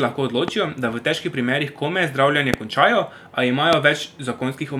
lahko odločijo, da v težkih primerih kome zdravljenje končajo, a imajo več zakonskih